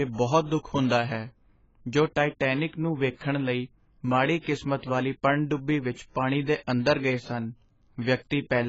ਬਹੁਤ ਦੁੱਖ ਹੁੰਦਾ ਹੈ ਜੋ ਟਾਇਟੈਨਿਕ ਨੂੰ ਵੇਖਣ ਲਈ ਮਾੜੀ ਕਿਸਮਤ ਵਾਲੀ ਪਣਡੁੱਬੀ ਵਿੱਚ ਪਾਣੀ ਦੇ ਅੰਦਰ ਗਏ ਸਨ ਵਿਅਕਤੀ ਪਹਿਲਾ